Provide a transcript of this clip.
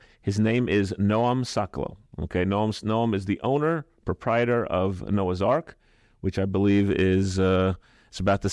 his name is Noam Sokolow. Okay, Noam Noam is the owner proprietor of Noah's Ark, which I believe is uh, it's about to